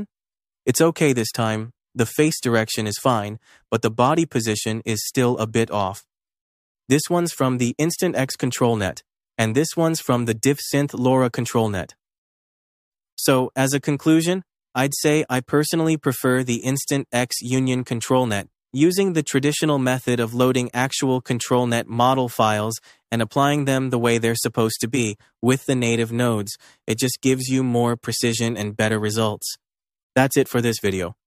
It's okay this time, the face direction is fine, but the body position is still a bit off. This one's from the Instant X control net, and this one's from the Diff Synth LoRa control net. So, as a conclusion, I'd say I personally prefer the Instant X Union control net, using the traditional method of loading actual control net model files and applying them the way they're supposed to be, with the native nodes. It just gives you more precision and better results. That's it for this video.